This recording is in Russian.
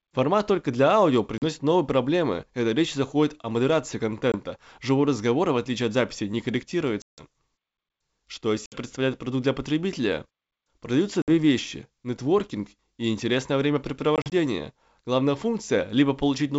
Формат только для аудио приносит новые проблемы, когда речь заходит о модерации контента. Живой разговор, в отличие от записи, не корректируется. Что из себя представляет продукт для потребителя? Продаются две вещи – нетворкинг и интересное времяпрепровождение. Главная функция – либо получить